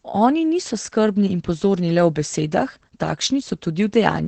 Oni niso skrbni in pozorni le v besedah, takšni so tudi v dejanjih.